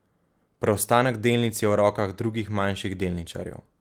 Preostanek delnic je v rokah drugih manjših delničarjev.